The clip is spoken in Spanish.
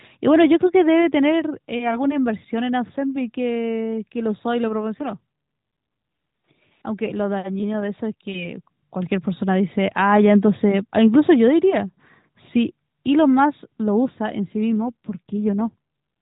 Y bueno, yo creo que debe tener eh, alguna inversión en Asembi que, que lo usó y lo proporcionó. Aunque lo dañino de eso es que cualquier persona dice, ah, ya entonces, ah, incluso yo diría, si Elon Musk lo usa en sí mismo, ¿por qué yo no?